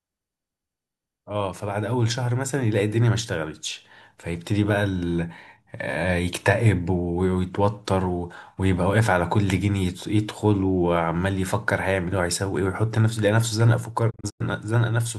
اه فبعد أول شهر مثلا يلاقي الدنيا ما اشتغلتش فيبتدي بقى ال... آه، يكتئب و- ويتوتر و... ويبقى واقف على كل جنيه يت- يدخل وعمال يفكر هيعمل ايه وهيسوي ايه ويحط نفسه يلاقي نفسه زنق في كور... زنق... زنق نفسه